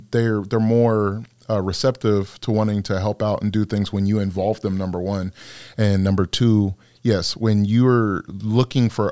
they're, they're more uh, receptive to wanting to help out and do things when you involve them, number one. And number two, yes, when you're looking for